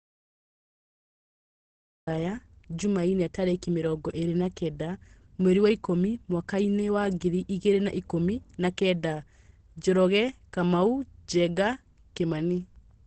Ruraya Jumaine tarĩki mĩrongo ĩrĩ na kenda mweri wa ikũmi mwakainĩ wa ngiri igĩrĩ na ikũmi na kenda:Njoroge, Kamau, Njenga, Kimani.